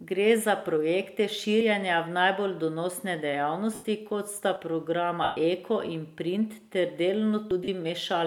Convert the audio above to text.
Gre za projekte širjenja v najbolj donosne dejavnosti, kot sta programa eko in print ter delno tudi